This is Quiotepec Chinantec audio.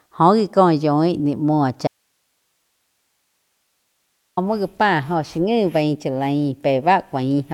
jho gi có yoin ni múo cháh jo muo já pa óh shi ngi baín chá lain pé báh cuáin